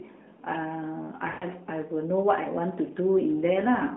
uh I have I would know what I want to do in there lah